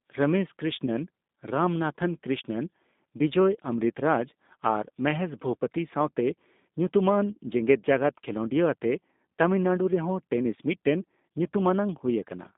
ᱨᱚᱢᱮᱥ ᱠᱨᱤᱥᱱᱚᱱ, ᱨᱟᱢᱱᱟᱛᱷᱚᱱ ᱠᱨᱤᱥᱱᱚᱱ, ᱵᱤᱡᱚᱭ ᱚᱢᱨᱤᱛᱨᱟᱡᱽ ᱟᱨ ᱢᱚᱦᱮᱥ ᱵᱷᱩᱯᱚᱛᱤ ᱥᱟᱣᱛᱮ ᱧᱩᱛᱩᱢᱟᱱ ᱡᱮᱜᱮᱫᱡᱟᱠᱟᱫ ᱠᱷᱤᱞᱚᱸᱰᱤᱭᱟᱹ ᱟᱛᱮ ᱛᱟᱹᱢᱤᱞᱱᱟᱰᱩ ᱨᱮᱦᱚᱸ ᱴᱮᱱᱤᱥ ᱢᱤᱫᱴᱮᱱ ᱧᱩᱛᱩᱢᱟᱱᱟᱜ ᱦᱩᱭᱟᱠᱟᱱᱟ ᱾